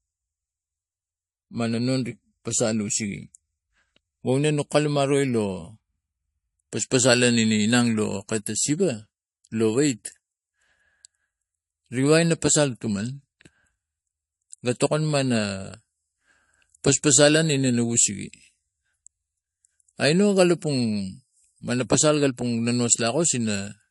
mana non ri pasal usege wo neng nok kalume aroi lo paspasalan ina inang lo kata siva lo wait rewain no pasal tuman ga tokon maria paspasalan ina naus sege be nuk inang ro aino kalapang mana pasal kalapang nonas lakos ina